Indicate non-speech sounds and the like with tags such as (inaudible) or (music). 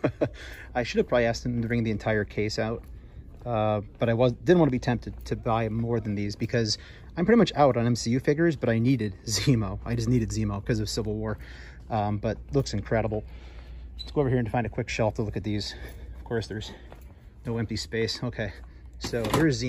(laughs) I should have probably asked him to bring the entire case out. Uh, but I was didn't want to be tempted to buy more than these because I'm pretty much out on MCU figures, but I needed (laughs) Zemo. I just needed Zemo because of Civil War. Um, but looks incredible. Let's go over here and find a quick shelf to look at these. Of course, there's no empty space. Okay, so here's